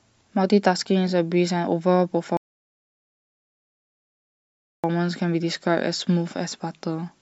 multitasking is A breeze and overall performance can be described as smooth as butter